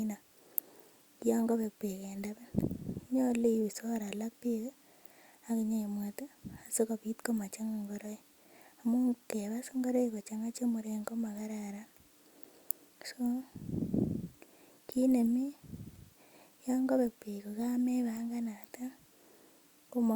yon kobek beek en tapit. Nyolu isor alak beek ih ak inyeimwet ih asikobit komachang'a ng'ororik amun ngebas ngoroik kochang'a chemuren komakararan so kit nemii yon kobek beek kokamebanganat ih